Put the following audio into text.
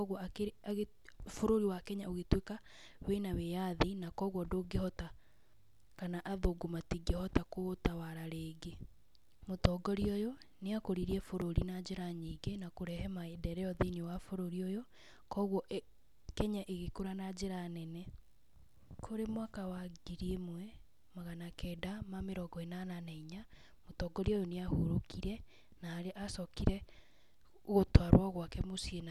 koguo akĩ, bũrũri wa Kenya ũgĩtuĩka wĩna wĩyathi na koguo ndũngĩhota, kana athũngũ matingĩhota kũũtawara rĩngĩ. Mũtongorĩa ũyũ , nĩakũririe bũrũri na njĩra nyingĩ na kũrehe maendeleo na njĩra nyingĩ, koguo Kenya ĩgĩkũra na njĩra nene. Kũrĩ mwaka wa ngiri ĩmwe magana kenda na mĩrongo ĩnana na inya, mũtongoria ũyũ nĩ ahurũkire, na harĩa acokire gũtwarwo gwake mũciĩ